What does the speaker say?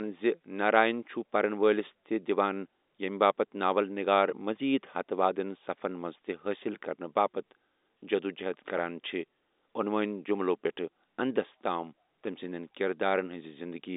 زِ ناراین چھُ پرن وٲلِس تہِ دِوان ییمہِ باپتھ ناول نِگار مزید ہتہٕ وادن صفن منز تہِ حٲصِل کرنہٕ باپتھ جدوجہدیہ کران چھِ ، عنوٲنی جُملوٚ پیٹھیہ اندس تام تمِ سٕندین کِردارن ہٕنزِ زِندگی